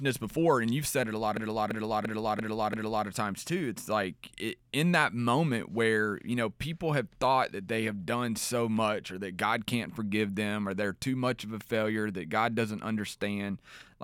this before, and you've said it a lot of times too. It's like it, in that moment where you know people have thought that they have done so much, or that God can't forgive them, or they're too much of a failure, that God doesn't understand.